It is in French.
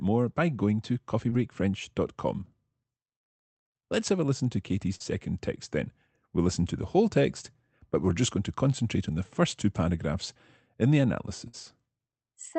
more by going to coffeebreakfrench.com. Let's have a listen to Katie's second text then We'll listen to the whole text, but we're just going to concentrate on the first two paragraphs in the analysis.